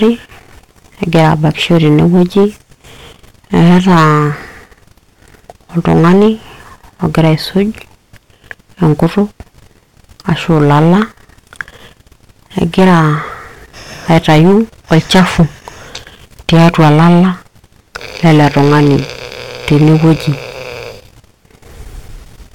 egira abakisho tene wueji. eeta oltungani ogira aisuj, enkutuk, ashu ilala. egira aitayu olchafu tiatua ilala lele tung'ani tene wueji.